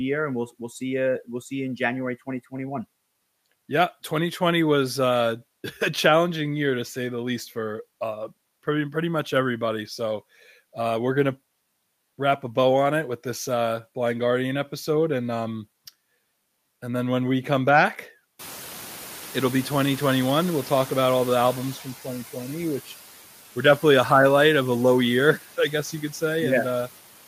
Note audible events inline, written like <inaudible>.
year, and we'll we'll see you we'll see you in January 2021. Yeah, 2020 was <laughs> a challenging year to say the least for pretty pretty much everybody. So uh, we're gonna wrap a bow on it with this uh, Blind Guardian episode, and um, and then when we come back, it'll be 2021. We'll talk about all the albums from 2020, which were definitely a highlight of a low year, <laughs> I guess you could say. Yeah. And uh,